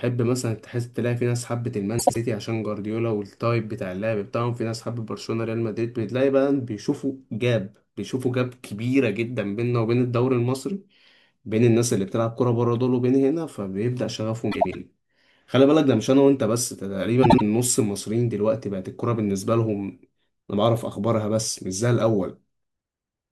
مثلا تحس تلاقي في ناس حبت المان سيتي عشان جوارديولا والتايب بتاع اللعب بتاعهم في ناس حبت برشلونة ريال مدريد بتلاقي بقى بيشوفوا جاب بيشوفوا جاب كبيرة جدا بيننا وبين الدوري المصري بين الناس اللي بتلعب كرة بره دول وبين هنا فبيبدأ شغفهم يقل خلي بالك ده مش انا وانت بس ده تقريبا نص المصريين دلوقتي بقت الكرة بالنسبة لهم انا بعرف اخبارها بس مش زي الاول